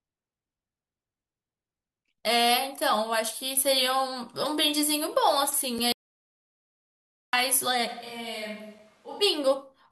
É, então, eu acho que seria um, um brindezinho bom, assim. Aí faz lá, é, o bingo.